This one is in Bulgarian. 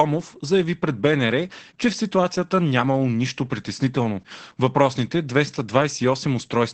Томов заяви пред БНР, че в ситуацията нямало нищо притеснително. Въпросните 228 устройства